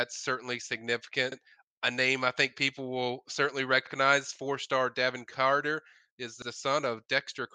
that's certainly significant. A name I think people will certainly recognize four star Devin Carter is the son of Dexter